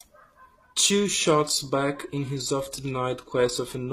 Two shots back in his oft-denied quest of an